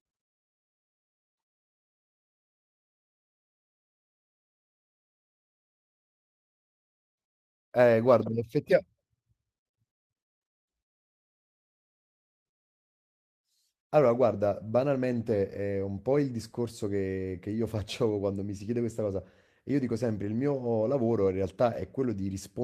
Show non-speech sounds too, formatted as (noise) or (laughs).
Eh, guarda, in effettia allora guarda, banalmente è un po' il discorso che, che io faccio (laughs) quando mi si chiede questa cosa. E io dico sempre, il mio lavoro in realtà è quello di rispondere